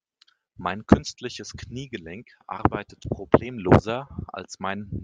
Mein künstliches Kniegelenk arbeitet problemloser als mein